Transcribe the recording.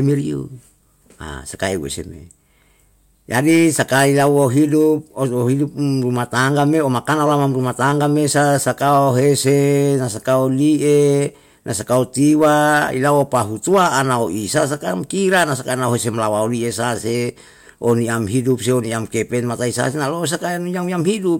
meri yo sakae wesiru. Jadi sakae ilauo hidup, oro hidup rumah tangga meo, makana lama rumah tangga me sa sakao hese, na sako li'e, na sakao tiwa, ilau opa hutua anaoisa saka na umkira na sakana hosem lawawiye sa se, oniyam hidup, oniyam kepen matai sa se, nalo'o sakae emyam yam hidup,